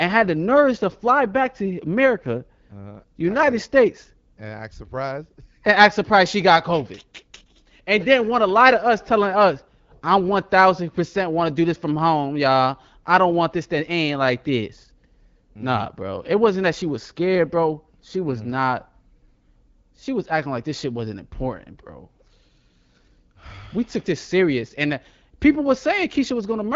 and had the nerves to fly back to America, uh, United States, and act surprised, and act surprised she got COVID, and then want to lie to us, telling us I'm one thousand percent want to do this from home, y'all. I don't want this to end like this. mm Nah, bro. It wasn't that she was scared, bro. She was mm not. She was acting like this shit wasn't important, bro. We took this serious, and uh, people were saying Keyshia was gonna